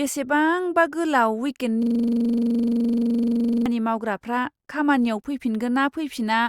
बेसेबांबा गोलाव विकेन्डनि खामानि मावग्राफ्रा खामानियाव फैफिनगोन ना फैफिना